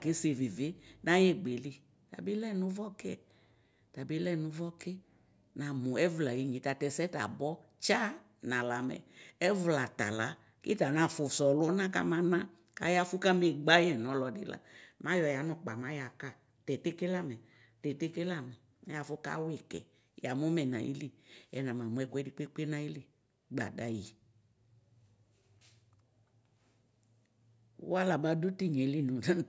kese veve naegbeli tabilɛ nuvɔ ke tabilɛ nuvɔ ke, namu ɛvla ayinye tatɛɛɛ tabɔ; tsa, nalɛ amɛ. Ɛvla tala kita nafusu ɔluna kanana kayafu kanegbayɛ nɔlɔdi la nayɔ yanukpa mayaka tɛ kekeleamɛ tɛ kekeleamɛ mafu kawi kɛ yamu mɛ nayili ɛnamamʋ ɛkʋɛdi kpekpe nayili gbadayi wuala madu tinyeli nuta nuta